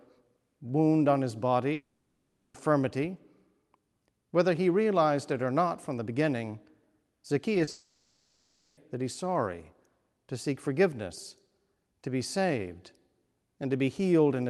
wound on his body infirmity. Whether he realized it or not from the beginning, Zacchaeus that he's sorry, to seek forgiveness, to be saved, and to be healed in